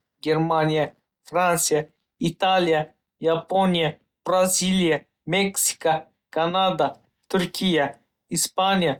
Germaniya, Frantsiya, Italiya, Yaponiya, Braziliya, Meksika, Kanada, Turkiya, Ispaniya,